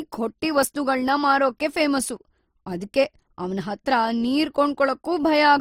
ಖೊಟ್ಟಿ ವಸ್ತುಗಳ್ನ ಮಾರೋಕೇ ಫೇಮಸ್ಸು, ಅದ್ಕೆ ಅವ್ನ್ ಹತ್ರ ನೀರ್‌ ಕೊಂಡ್ಕೊಳಕ್ಕೂ ಭಯಾಗತ್ತೆ